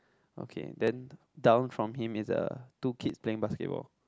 okay then down from him is uh two kids playing basketball